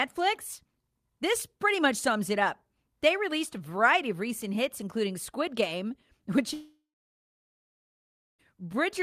Netflix? This pretty much sums it up. They released a variety of recent hits, including Squid Game, which